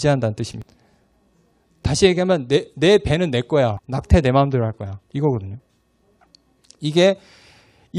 금지한다는 뜻입니다. 다시 얘기하면 내, 내 배는 내 거야. 낙태 내 마음대로 할 거야. 이거거든요. 이게